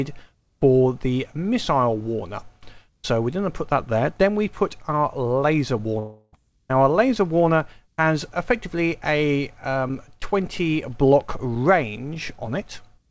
for the missile warner. So we're going to put that there. Then we put our laser warner. Now our laser warner has effectively a um, 20 block range on it.